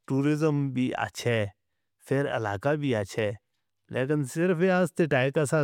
ٹورزم بھی اچھے ہیں۔ پھر علاقہ بھی اچھے ہیں۔ لیکن صرف اس تے ٹائم کاسا